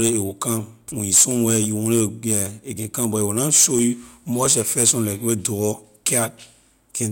ley a will come when you somewhere you want it yeah a can come but a will na show you much affection like ley way dog cat can